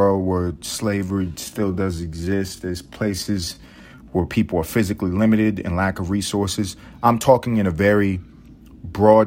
world where slavery still does exist. There's places where people are physically limited and lack of resources. I'm talking in a very broad